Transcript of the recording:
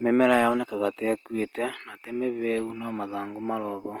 Mĩmera yonekaga teĩkuĩte na tĩmĩhĩu no mathangũ marĩoho.